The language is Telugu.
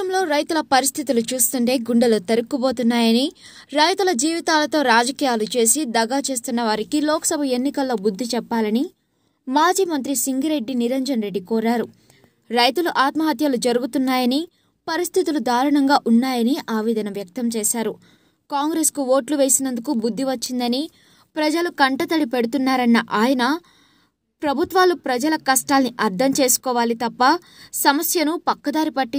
రైతుల పరిస్థితులు చూస్తుంటే గుండెలు తరుక్కుపోతున్నాయని రైతుల జీవితాలతో రాజకీయాలు చేసి దగా చేస్తున్న వారికి లోక్సభ ఎన్నికల్లో బుద్ధి చెప్పాలని మాజీ మంత్రి సింగిరెడ్డి నిరంజన్ రెడ్డి కోరారు రైతులు ఆత్మహత్యలు జరుగుతున్నాయని పరిస్థితులు దారుణంగా ఉన్నాయని ఆవేదన వ్యక్తం చేశారు కాంగ్రెస్కు ఓట్లు వేసినందుకు బుద్ధి వచ్చిందని ప్రజలు కంటతడి పెడుతున్నారన్న ఆయన ప్రభుత్వాలు ప్రజల కష్టాల్ని అర్థం చేసుకోవాలి తప్ప సమస్యను పక్కదారి పట్టించే